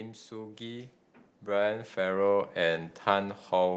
Sun Gee Brian Farrell and Tan Howe